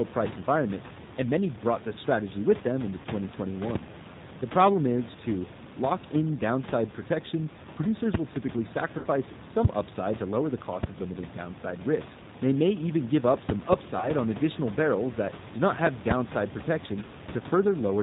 price environment, and many brought this strategy with them into 2021. The problem is to lock in downside protection, producers will typically sacrifice some upside to lower the cost of limiting downside risk. They may even give up some upside on additional barrels that do not have downside protection to further lower